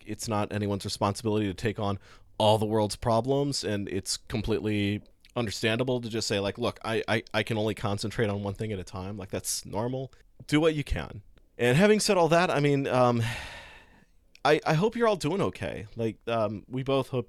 it's not anyone's responsibility to take on all the world's problems and it's completely understandable to just say like look I, I i can only concentrate on one thing at a time like that's normal do what you can and having said all that i mean um i i hope you're all doing okay like um we both hope